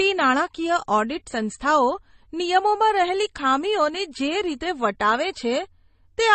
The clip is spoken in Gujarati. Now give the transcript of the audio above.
નાણાકીય ઓડિટ સંસ્થાઓ નિયમોમાં રહેલી ખામીઓને જે રીતે વટાવે છે, તે